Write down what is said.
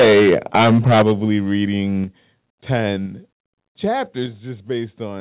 day, I'm probably reading 10 chapters just based on